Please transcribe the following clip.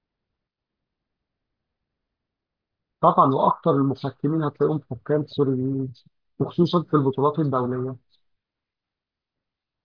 وطبعا وأكثر المحكمين هتلاقيهم حكام كوريين وخصوصا في البطولات الدولية